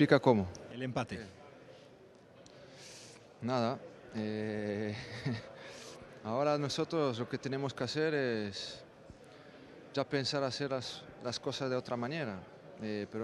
explica cómo? El empate. nada. Eh, ahora nosotros lo que tenemos que hacer es ya pensar hacer las, cosas de otra manera. Eh, pero